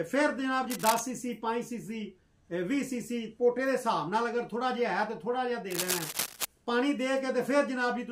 ਫੇਰ ਜਨਾਬ ਜੀ 10 ਸੀਸੀ 5 ਸੀਸੀ ਵੀਸੀਸੀ ਪੋਟੇ ਦੇ ਹਿਸਾਬ ਨਾਲ ਅਗਰ ਥੋੜਾ ਜਿਹਾ ਹੈ ਤੇ ਥੋੜਾ ਜਿਹਾ ਦੇ ਦੇਣਾ ਪਾਣੀ ਦੇ ਕੇ ਤੇ ਫਿਰ ਜਨਾਬ ਜੀ